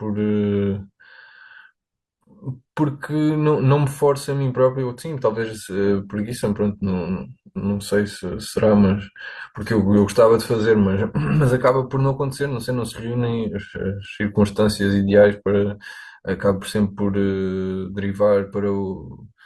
por, eh, porque não, não me forço a mim próprio, ou sim, talvez eh, preguiça, pronto, não, não não sei se será, mas porque eu, eu gostava de fazer, mas, mas acaba por não acontecer, não sei, não se reúnem as, as circunstâncias ideais para, acabo por sempre por eh, derivar para o,